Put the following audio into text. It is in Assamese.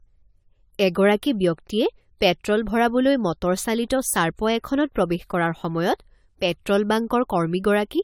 এগৰাকী ব্যক্তিয়ে পেট্ৰ'ল ভৰাবলৈ মটৰচালিত চাৰ্পয় এখনত প্ৰৱেশ কৰাৰ সময়ত পেট্ৰ'ল বাংকৰ কৰ্মীগৰাকী